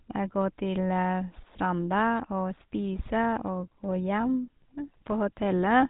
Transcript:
Gå til stranda og spise og gå hjem på hotellet.